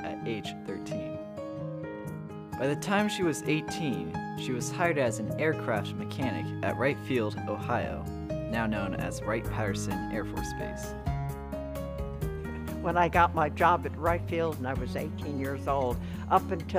at age 13. By the time she was 18, she was hired as an aircraft mechanic at Wright Field, Ohio, now known as Wright-Patterson Air Force Base when I got my job at Wright Field and I was 18 years old. Up until